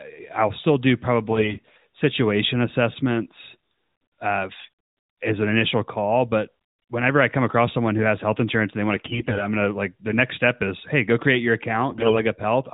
i'll still do probably situation assessments uh, as an initial call but whenever I come across someone who has health insurance and they want to keep it, I'm gonna like their next step is, hey, go create your account, go to Leg Up Health. I